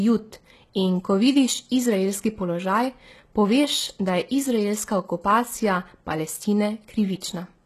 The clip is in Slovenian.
jud in, ko vidiš izraelski položaj, poveš, da je izraelska okupacija Palestine krivična.